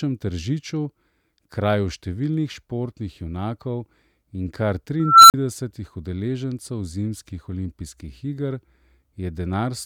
Tržiču, kraju številnih športnih junakov in kar triintridesetih udeležencev zimskih olimpijskih iger, je denar